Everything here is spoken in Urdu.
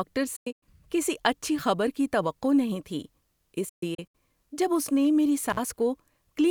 ڈاکٹر سے کسی اچھی خبر کی توقع نہیں تھی، اس لیے جب اس نے میری ساس کو کلین